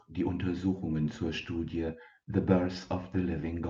die Untersuchungen zur Studie „The Birth of the Living